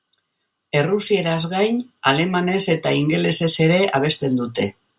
Errusieraz gain, alemanez eta ingelesez ere abesten dute.